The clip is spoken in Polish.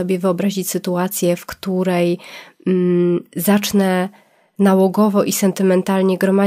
sobie wyobrazić sytuację, w której mm, zacznę nałogowo i sentymentalnie gromadzić